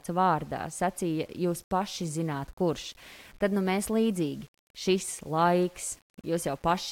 vārdu vārdā sacīja, jūs paši zināt, kurš. Tad nu mēs līdzīgi, šis laiks, jūs jau paši